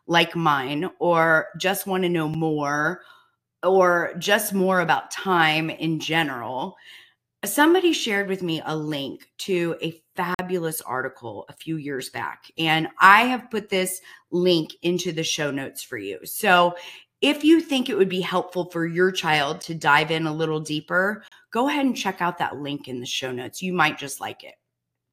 like mine, or just want to know more, or just more about time in general, somebody shared with me a link to a fabulous article a few years back. And I have put this link into the show notes for you. So if you think it would be helpful for your child to dive in a little deeper, go ahead and check out that link in the show notes. You might just like it.